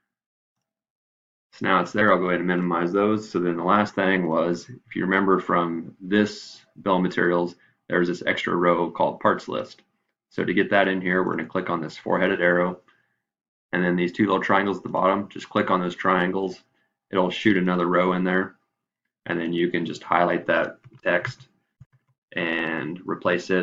So now it's there, I'll go ahead and minimize those. So then the last thing was, if you remember from this bill of materials, there's this extra row called parts list. So to get that in here, we're gonna click on this four-headed arrow, and then these two little triangles at the bottom, just click on those triangles. It'll shoot another row in there, and then you can just highlight that text and replace it